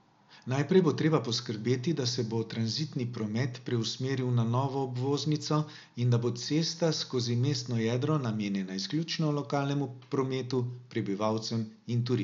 Najprej bo treba poskrbeti, da se bo tranzitni promet preusmeril na novo obvoznico in da bo cesta skozi mestno jedro namenjena izključno lokalnemu prometu, prebivalcem in